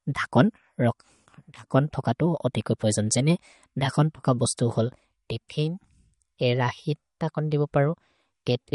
धकोन् रोक्। धकोन् थोक तु अति कोइ प अजए। जेने धकोन् थोक बस्तु होल्, तेफिन्, एर हित् थकोन् देबो परो, केतित्